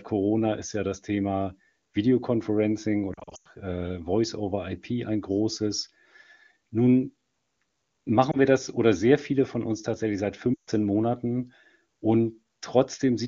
Corona ist ja das Thema Videoconferencing oder auch äh, Voice over IP ein großes. Nun machen wir das oder sehr viele von uns tatsächlich seit 15 Monaten und trotzdem sieht